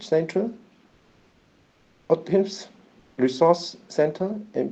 Central Autisms Resource Centre and